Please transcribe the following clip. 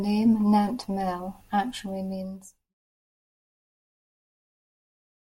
name 'Nantmel' actually means 'Mael's valley', Mael being a